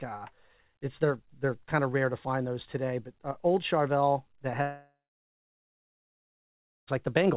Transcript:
uh, it's they're they're kind of rare to find those today, but uh, old Charvel that had like the Bengal